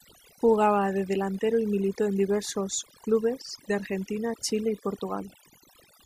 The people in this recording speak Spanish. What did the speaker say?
Jugaba de delantero y militó en diversos clubes de Argentina, Chile y Portugal.